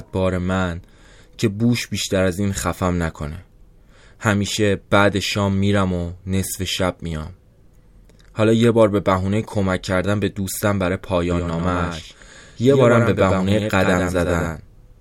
بار من که بوش بیشتر از این خفم نکنه همیشه بعد شام میرم و نصف شب میام حالا یه بار به بهونه کمک کردن به دوستم برای پایان نامش یه بارم به بهونه قدم زدن